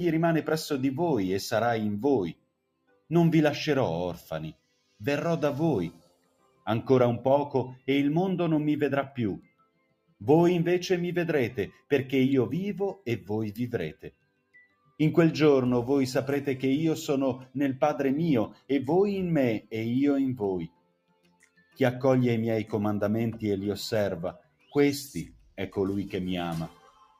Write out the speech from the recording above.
rimane presso di voi e sarà in voi. Non vi lascerò orfani verrò da voi. Ancora un poco e il mondo non mi vedrà più. Voi invece mi vedrete, perché io vivo e voi vivrete. In quel giorno voi saprete che io sono nel Padre mio e voi in me e io in voi. Chi accoglie i miei comandamenti e li osserva, questi è colui che mi ama.